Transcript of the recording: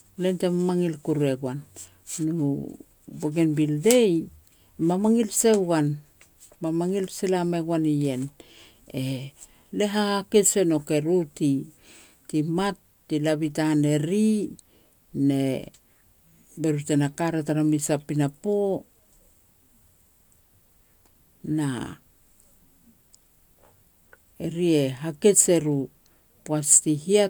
len te mangil kuru e goan, nu Bougainvile Day, mamangil se goan. Mamangil sila me goan ien, e lia hahakej e nouk eru ti-ti mat ti la bitan eri, ne, be ru te na ka ria tara mes a pinapo, na eri e hakej se ru poaj ti hiatung